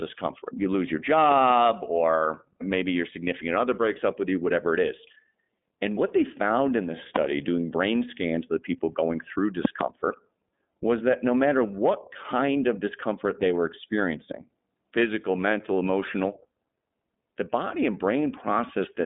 discomfort, you lose your job, or maybe your significant other breaks up with you, whatever it is. And what they found in this study, doing brain scans of the people going through discomfort, was that no matter what kind of discomfort they were experiencing physical, mental, emotional the body and brain processed it